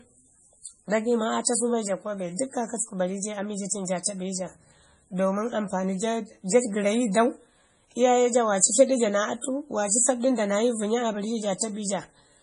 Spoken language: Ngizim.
ɗagai ma aa ta su bai, ja kuma be dək kaakasku bari ja i ami ja tən ja ta bi ja domin ampani "ja ja" gərayi dau, iyaye ja waaci tlatla ja naa atu, maaci sabɗun da nayi vənya aabari ja ja to bi ja.